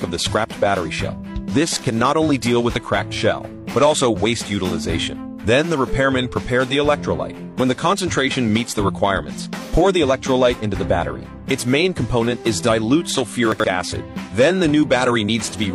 of the scrapped battery shell. This can not only deal with the cracked shell, but also waste utilization. Then the repairman prepared the electrolyte. When the concentration meets the requirements, pour the electrolyte into the battery. Its main component is dilute sulfuric acid. Then the new battery needs to be